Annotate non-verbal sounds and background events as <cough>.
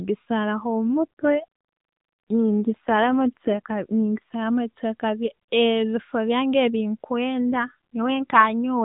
nsaaraho 0mutwe, <hesitation> nengisaramu ebifii byange byenkwenda nyoowe nka nyoowe,